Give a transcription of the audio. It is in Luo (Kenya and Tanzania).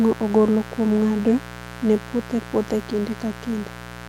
ogolo kuom ng'ado ne puothe puothe kinde ka kinde